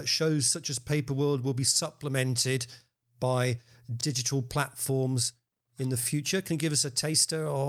that shows such as Paperworld will be supplemented by digital platforms in the future. Can you give us a taster